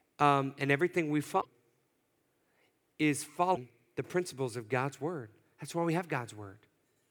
um, and everything we follow is following the principles of God's word. That's why we have God's word.